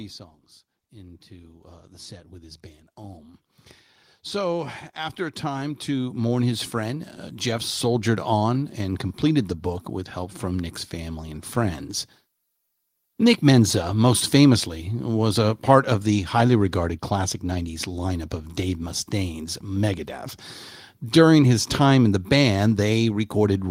songs into uh, the set with his band Ohm. So, after a time to mourn his friend, uh, Jeff soldiered on and completed the book with help from Nick's family and friends. Nick Menza, most famously, was a part of the highly regarded classic 90s lineup of Dave Mustaine's Megadeth. During his time in the band, they recorded